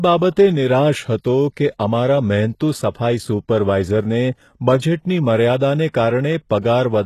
બાબતે નિરાશ હતો કે અમારા મહેનતુ સફાઈ સુપરવાઇઝરને બજેટની મર્યાદાને કારણે પગાર